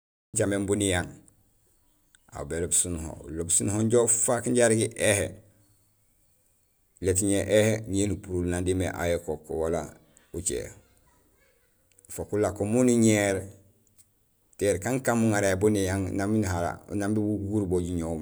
caméén bu niyang aw béloob sin ho, uloob sin ho injo ufaak inja arégi éhé; lét ñé éhé ñé nupurul nandiin mé aw ékook wala ucé fook ulako miin uñéér téér kankaan muŋaray bun niyang nang miin ha; nang bugul gurubo jiñoow